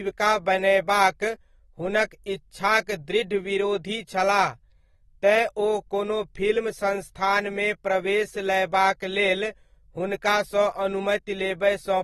बनयबाक हुनक इच्छाक दृढ़ विरोधी छलाह, तेँ, ओ कोनो फिल्म संस्थानमे प्रवेश लयबाक लेल हुुनकासँ अनुमति लेबयसँ